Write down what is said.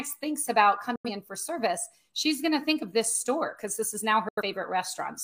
next thinks about coming in for service, she's going to think of this store because this is now her favorite restaurant.